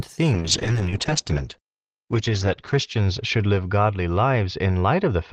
themes in the New Testament, which is that Christians should live godly lives in light of the